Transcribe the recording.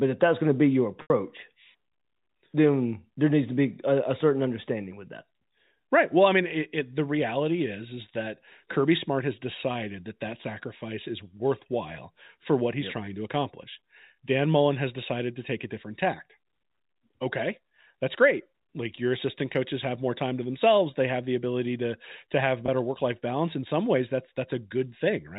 but if that's going to be your approach, then there needs to be a, a certain understanding with that. Right. Well, I mean, it, it, the reality is is that Kirby Smart has decided that that sacrifice is worthwhile for what he's yep. trying to accomplish. Dan Mullen has decided to take a different tact. Okay, that's great like your assistant coaches have more time to themselves they have the ability to to have better work life balance in some ways that's that's a good thing right